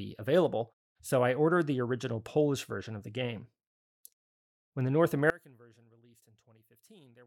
be available, so I ordered the original Polish version of the game. When the North American version released in 2015, there